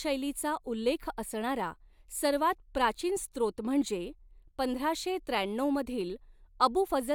शैलीचा उल्लेख असणारा सर्वात प्राचीन स्त्रोत म्हणजे पंधराशे त्र्याण्णऊ मधील अबू